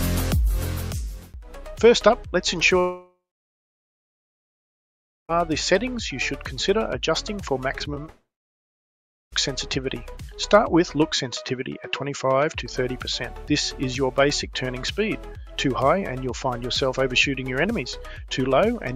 First up, let's ensure are the settings you should consider adjusting for maximum Look sensitivity. Start with look sensitivity at 25 to 30%. This is your basic turning speed. Too high and you'll find yourself overshooting your enemies. Too low and